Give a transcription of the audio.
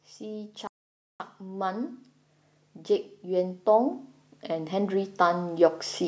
See Chak Mun Jek Yeun Thong and Henry Tan Yoke See